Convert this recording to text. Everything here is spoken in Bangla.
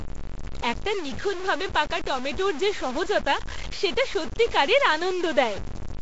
একটা নিখুঁতভাবে পাকা টমেটোর যে সহজতা, সেটা সত্যিকারের আনন্দ দেয়।